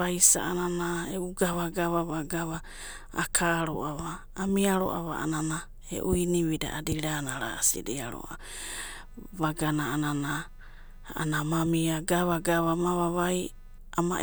vaisa a'anana e'u gavagava va gava, akaroava, amiaroa va a'anana e'u inivida a'adirana arasidiaroava, vagana 'anana, amamia gavagava ama vavai, ama